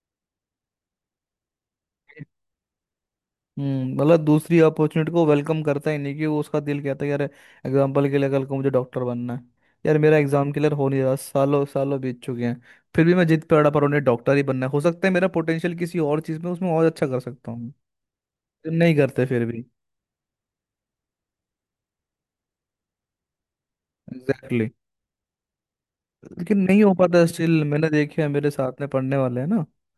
हम्म मतलब दूसरी अपॉर्चुनिटी को वेलकम करता ही नहीं कि वो उसका दिल कहता है यार एग्जाम्पल के लिए कल को मुझे डॉक्टर बनना है यार मेरा एग्जाम क्लियर हो नहीं रहा सालों सालों बीत चुके हैं फिर भी मैं जिद पे अड़ा पर उन्हें डॉक्टर ही बनना है हो सकता है मेरा पोटेंशियल किसी और चीज़ में उसमें और अच्छा कर सकता हूँ लेकिन नहीं करते फिर भी एग्जैक्टली exactly. लेकिन नहीं हो पाता स्टिल मैंने देखे हैं मेरे साथ में पढ़ने वाले हैं ना